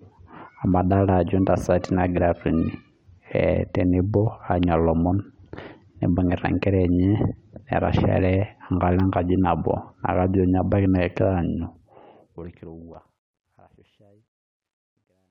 amu adolita ajo intasati nagira atoni eh tenebo aanya ilomon. Nibungita inkera enye atashare ebata enkaji nabo. Naa kajo ninye egira aanyu olkirowua arashu, shai egira